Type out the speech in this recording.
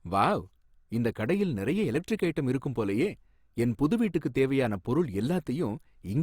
Wow! இந்த கடையில் நிறைய எலெக்ட்ரிக் ஐட்டம் இருக்கும் போலயே, என் புது வீட்டுக்கு தேவையான பொருள் எல்லாத்தயும்